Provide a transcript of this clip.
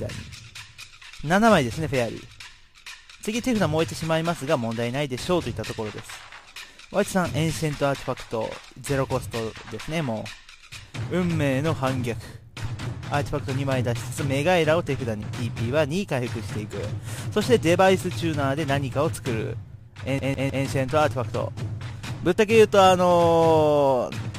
に。7枚ですね、フェアリー。次、手札燃えてしまいますが、問題ないでしょうといったところです。ワイトさん、エンシェントアーティファクト、ゼロコストですね、もう。運命の反逆。アーティファクト2枚出しつつ、メガエラを手札に TP は2回復していく。そしてデバイスチューナーで何かを作る。エンシェントアーティファクト。ぶっちゃけ言うと、あのー